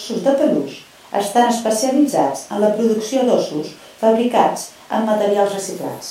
d'ossos de peluix estan especialitzats en la producció d'ossos fabricats amb materials reciclats.